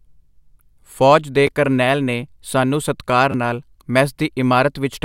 ਫੌਜ ਦੇ ਕਰਨੈਲ ਨੇ ਸਾਨੂੰ ਸਤਿਕਾਰ ਨਾਲ ਮੈਸ ਦੀ ਇਮਾਰਤ ਵਿਚ